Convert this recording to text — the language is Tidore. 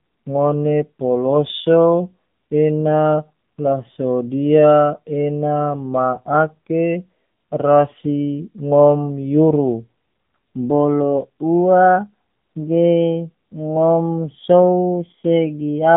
ngone poloso ena la sodia ena ma ake rasi ngom yuru, bolo ua ge ngom sou se